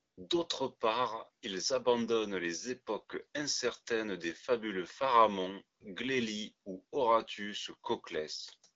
D’autre part, ils abandonnent les époques incertaines des fabuleux Pharamond, Glélie ou Horatius Coclès.